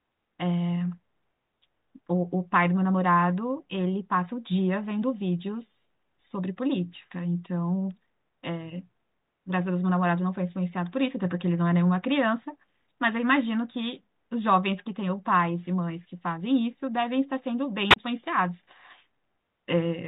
É, O, o pai do meu namorado, ele passa o dia vendo vídeos sobre política. Então, graças a Deus, meu namorado não foi influenciado por isso, até porque ele não é nenhuma criança. Mas eu imagino que os jovens que têm o pais e mães que fazem isso devem estar sendo bem influenciados. É,